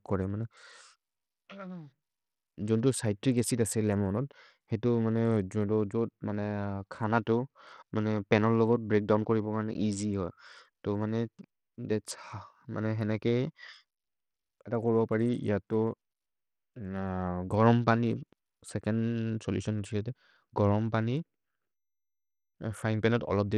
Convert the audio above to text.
कोरे। जोन्तु citric acid असे लेमोन् होत्, हेतु खान तो पन् होत् लोगो ब्रेअक्दोव्न् करि पोकर्ने एअस्य् हो। तो मने थत्'स् हा, मने हेन के अत कोरो परि, हेतु गरम् पनि, सेचोन्द् सोलुतिओन् जते। गरम् पनि, फ्र्यिन्ग् पन् होत् अल्ल् ओफ्